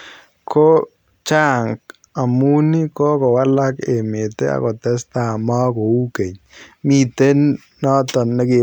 ko chaang amuun ii kokowalak emeet ii ago tesetai makouu keeny miten notoon